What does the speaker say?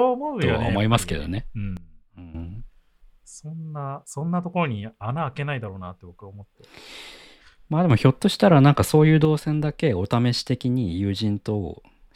う思うよ、と思いますけどね。うん、うんそんな、そんなところに穴開けないだろうなって僕は思って。まあでもひょっとしたらなんかそういう動線だけお試し的に友人と